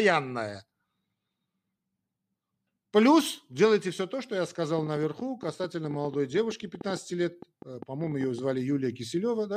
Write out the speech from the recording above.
Постоянное. Плюс делайте все то, что я сказал наверху касательно молодой девушки 15 лет. Э, по-моему, ее звали Юлия Киселева,